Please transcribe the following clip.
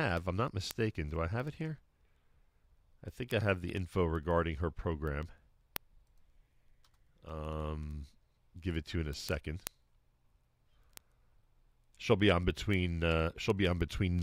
have, I'm not mistaken. Do I have it here? I think I have the info regarding her program. Um, give it to in a second. She'll be on between uh, she'll be on between